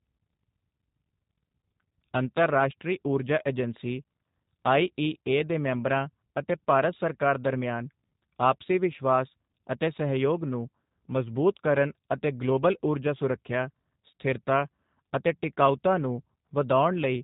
ਅੰਤਰਰਾਸ਼ਟਰੀ ਊਰਜਾ agency IEA ਦੇ ਮੈਂਬਰਾਂ ਅਤੇ ਭਾਰਤ ਸਰਕਾਰ ਦਰਮਿਆਨ ਆਪਸੀ ਵਿਸ਼ਵਾਸ ਅਤੇ ਸਹਿਯੋਗ ਨੂੰ ਮਜ਼ਬੂਤ ਕਰਨ ਅਤੇ ਗਲੋਬਲ ਊਰਜਾ ਸੁਰੱਖਿਆ, ਸਥਿਰਤਾ ਅਤੇ ਟਿਕਾਊਤਾ ਨੂੰ ਵਧਾਉਣ ਲਈ